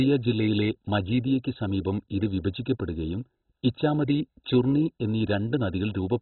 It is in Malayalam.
ജില്ലയിലെ മജീദിയയ്ക്ക് സമീപം ഇത് വിഭജിക്കപ്പെടുകയും ഇഛാമതി, ചുർണി എന്നീ രണ്ട് നദികൾ